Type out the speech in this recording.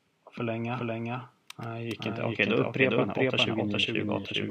Förlänga. Nej, det gick inte. Okej, då upprepar den här 8, 20, 9, 20,